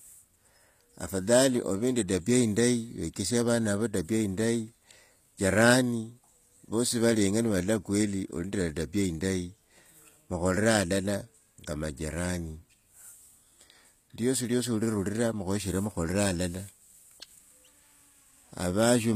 Afadhali ove nende etabia indeyi wechesie vanawo etabia indeyi, jerani vosi nivalenga nivalk kweli oli nende etabia indeyi vakhorire alala nga majirani. Liosiliosi lirura mukhoeshere mukhorire alala avasho